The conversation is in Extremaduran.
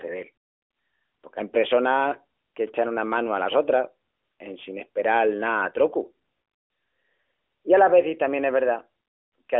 concedel. Porque ain pressonas que echan una manu alas otras, en sin asperal ná a trocu. I alas vezis tamién es verdá que